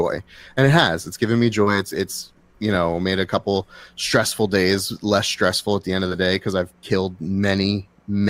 joy and it has it's given me joy it's it's you know, made a couple stressful days less stressful at the end of the day because I've killed many, many